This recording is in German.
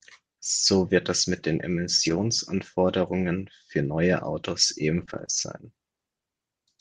So wird es mit den Emissionsanforderungen für neue Autos ebenfalls sein.